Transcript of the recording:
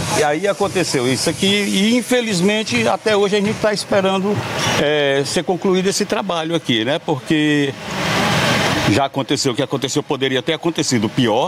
aí aconteceu isso aqui e infelizmente até hoje a gente está esperando é, ser concluído esse trabalho aqui, né? Porque já aconteceu o que aconteceu, poderia ter acontecido pior,